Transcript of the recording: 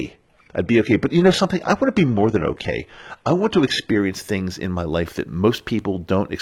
I'd be okay. But you know something? I want to be more than okay. I want to experience things in my life that most people don't